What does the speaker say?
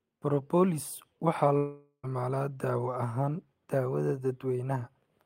Propolis waxaa isticmaalaa dawo ahaan daawada dadwaynaha